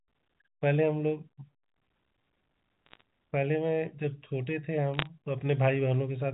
पहले हम लोग पहले मैं जब छोटे थे हम तो अपने भाई बहनों के साथ